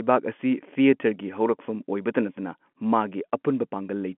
ꯂꯩꯕꯥꯛ ꯑꯁꯤ ꯊꯦꯇꯔꯒꯤ ꯍꯧꯔꯛꯐꯝ ꯑꯣꯏꯕꯇ ꯅꯠꯇꯅ ꯃꯥꯒꯤ ꯑꯄꯨꯟꯕ ꯄꯥꯡꯒꯜ